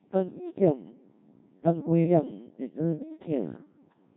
Tan Ean Kiam Tan Howe Liang and Ng Bee Kia